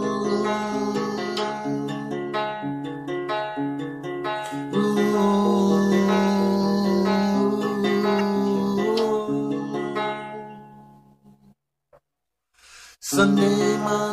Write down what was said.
Sunday,